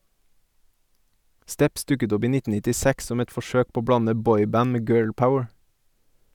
Steps dukket opp i 1996 som et forsøk på å blande boyband med girlpower.